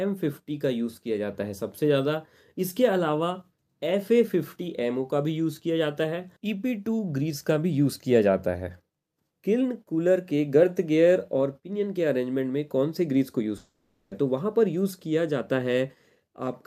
M fifty का use किया जाता है सबसे ज़्यादा इसके अलावा F A fifty M O का भी यूज़ किया जाता है ई पी टू ग्रीस का भी यूज़ किया जाता है किल्न कूलर के गर्त गेयर और पिनियन के अरेंजमेंट में कौन से ग्रीस को यूज़ तो वहाँ पर यूज़ किया जाता है आपका